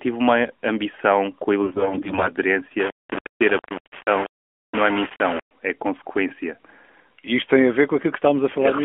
tive uma ambição com a ilusão de uma aderência, porque ter a profissão não é missão, é consequência. Isto tem a ver com aquilo que estávamos a falar é no